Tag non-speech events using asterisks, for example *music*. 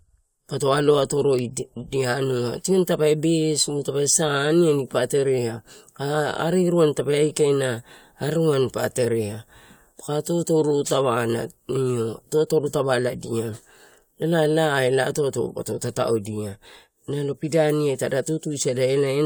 Pato aloatorodia anua, tioni tape besu tape sa aniani pa terea aka ariruani pa terea. Paka totoru tavana *hesitation* io totoru tavaladia elae laa atoato pato tataodia, nalo pidania tada tutusada ela ena